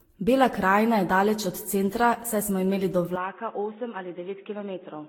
Bela krajina je daleč od centra, saj smo imeli do vlaka osem ali devet kilometrov.